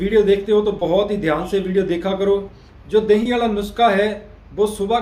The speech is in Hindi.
वीडियो देखते हो तो बहुत ही ध्यान से वीडियो देखा करो जो दही वाला नुस्खा है वो सुबह